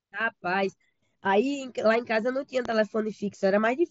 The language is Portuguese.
Rapaz, aí em- lá em casa não tinha telefone fixo, era mais difícil